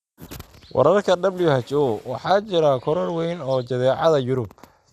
Wararka WHO: Waxaa jira koror weyn oo jadeecada Yurub